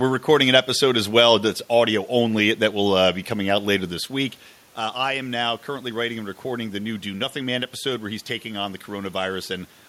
We're recording an episode as well that's audio only that will uh, be coming out later this week. Uh, I am now currently writing and recording the new Do Nothing Man episode where he's taking on the coronavirus, and